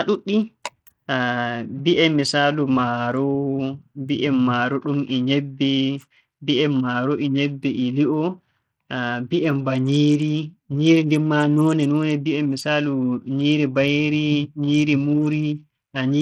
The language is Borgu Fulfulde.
ɗuuɗɗi. Mbi'en misaalu maaro, mbi'en maaro ɗum e nyebbe, mbi'en maaro e nyebbe e li'o, mbi'en ba nyiiri. Nyiiri ndin maa noone-noone, mbi'en misaalu nyiiri bayeeri, nyiiri muuri,